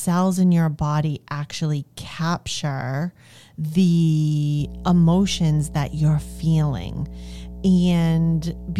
cells in your body actually capture the emotions that you're feeling. And